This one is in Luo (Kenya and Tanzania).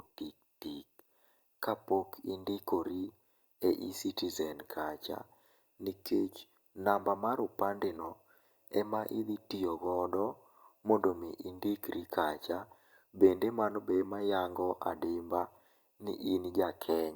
tiktik kapok indikori e eCitizen kacha, nikech namba mar opande no ema idhitio godo mondo mii indikri kacha, bende mano be ema yango adimba ni in jaKenya.